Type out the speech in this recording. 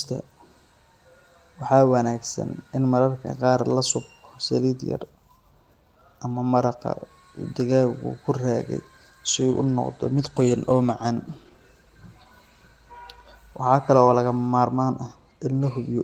waxaa wanaagsan in mararka qaar la subko saliid yar ama maraqa uu digaaggu ku raagay si uu u noqdo mid qoyan oo macaan. Waxaa kale oo lagama maarmaan ah in la hubiyo